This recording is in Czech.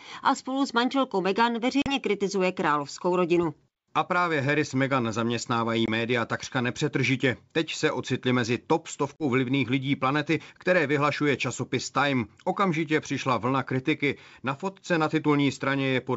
a spolu s manželkou Meghan veřejně kritizuje královskou rodinu. A právě Harry s Meghan zaměstnávají média takřka nepřetržitě. Teď se ocitli mezi top stovkou vlivných lidí planety, které vyhlašuje časopis Time. Okamžitě přišla vlna kritiky. Na fotce na titulní straně je podle